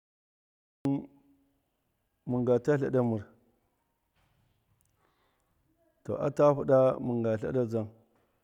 mɨn- mɨngata tleɗa mɨrr. to ata fɨɗa mɨngata tleɗa dzam.